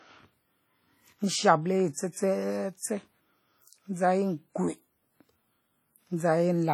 mshabli este ste ste ndzang e'nkue ndzang e'nlam